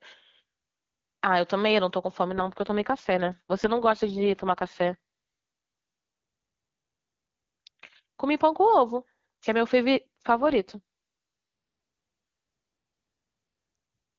Ah, eu também, eu não tô com fome não, porque eu tomei café, né? Você não gosta de tomar café? Comi pão com ovo, que é meu favi- favorito.